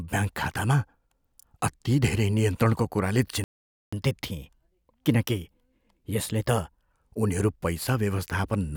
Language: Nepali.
ब्याङ्क खातामा अति धेरै नियन्त्रणको कुराले चिन्तित थिएँ किनकि यसले त उनीहरू पैसा व्यवस्थापन